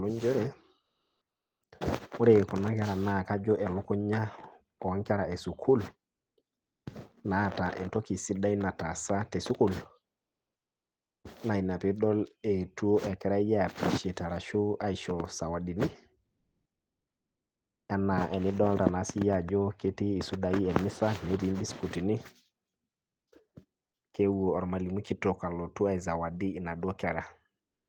nchere ore Kuna kera naa kajo elukunya onkera esukul naata entoki sidai nataasa tesukul naa ina pee idol eetu engirae aiapreciate ashu ishoritae sawadini ,ena enidolita ssiyie ajo ketii sidai emisa netii mbisikuitini keeuo ormalimuni kitok alotu aisawadi naduo kera